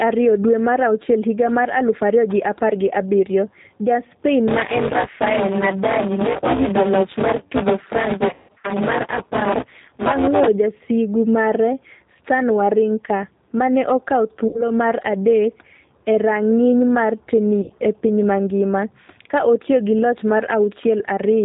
ariyo dwe mar auchiel higa mar aluf ariyo gi apar gi abiriyo .Ja Spain ma en Rafael Nadali ne oyudo loch mar tugo France e okang' mar apar bang' loyo jasigu mare Stan Warrinka, mane okaw thuolo mar adek e rang'iny mar tennis e piny mangima, ka otiyo gi loch mar auchiel ariyo,